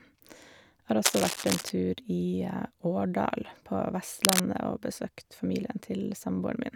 Har også vært en tur i Årdal, på Vestlandet, og besøkt familien til samboeren min.